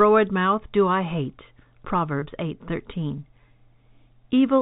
froward mouth do I hate. Proverbs 8:13. Evil